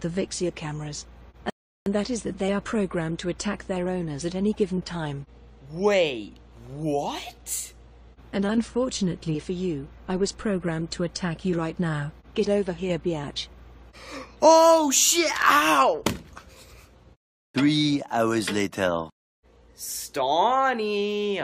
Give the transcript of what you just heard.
the Vixia cameras, and that is that they are programmed to attack their owners at any given time. Wait, what? And unfortunately for you, I was programmed to attack you right now. Get over here, biatch. Oh shit, ow! Three hours later. Stonnie,